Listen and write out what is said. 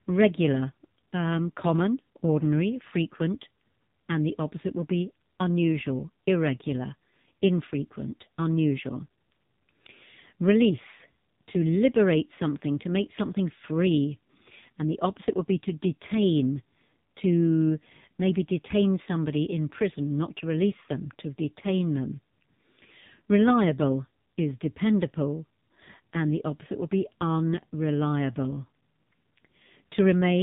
Regular, um, common, ordinary, frequent, and the opposite will be unusual, irregular, infrequent, unusual. Release, to liberate something, to make something free, and the opposite would be to detain, to maybe detain somebody in prison, not to release them, to detain them. Reliable is dependable, and the opposite will be unreliable. To remain